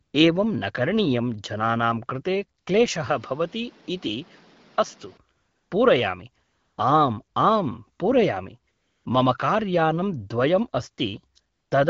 एवं न करणीयं जनानां कृते क्लेशः भवति इति अस्तु पूरयामि आम् आम् पूरयामि मम का्रयानं द्वयं अस्ति